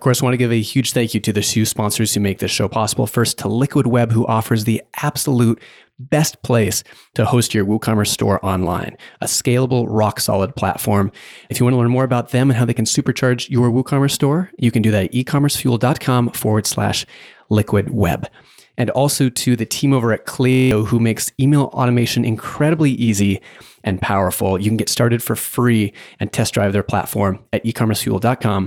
course, I want to give a huge thank you to the two sponsors who make this show possible. First, to Liquid Web, who offers the absolute best place to host your WooCommerce store online, a scalable, rock solid platform. If you want to learn more about them and how they can supercharge your WooCommerce store, you can do that at ecommercefuel.com forward slash liquid web and also to the team over at Klaviyo who makes email automation incredibly easy and powerful. You can get started for free and test drive their platform at ecommercefuel.com